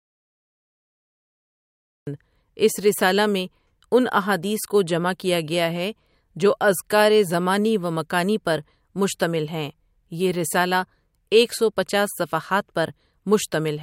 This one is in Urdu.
اس رسالہ میں ان احادیث کو جمع کیا گیا ہے جو اذکار زمانی و مکانی پر مشتمل ہیں یہ رسالہ ایک سو پچاس صفحات پر مشتمل